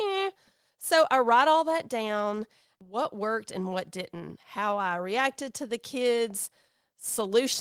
eh, so I write all that down what worked and what didn't, how I reacted to the kids, solutions